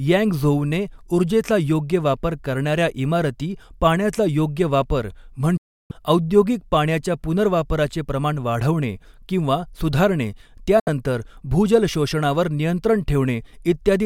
यँगझोउने उर्जेचा योग्य वापर करणाऱ्या इमारती पाण्याचा योग्य वापर म्हणजे औद्योगिक पाण्याच्या पुनर्वापराचे प्रमाण वाढवणे किंवा सुधारणे त्यानंतर भूजल शोषणावर नियंत्रण ठेवणे इत्यादी